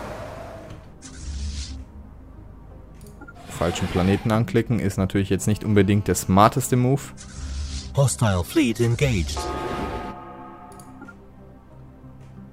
Falschen Planeten anklicken ist natürlich jetzt nicht unbedingt der smarteste Move. Hostile fleet engaged.